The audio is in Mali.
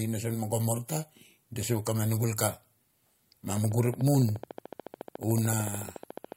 thik na sot ma gua morta da savat kama nugul ka ma mugurup mu un. Una,